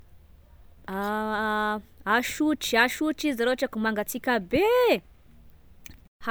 asotry, asotry izy raha ohatra kô mangasiaka be,